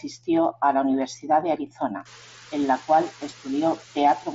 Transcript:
asistió a la Universidad de Arizona, en la cual estudió teatro